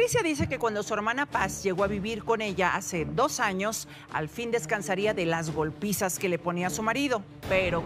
Patricia dice que cuando su hermana Paz llegó a vivir con ella hace dos años, al fin descansaría de las golpizas que le ponía su marido. Pero,